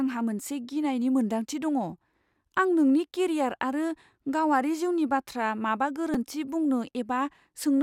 आंहा मोनसे गिनायनि मोनदांथि दङ, आं नोंनि केरियार आरो गावारि जिउनि बाथ्रा माबा गोरोन्थि बुंनो एबा सोंनो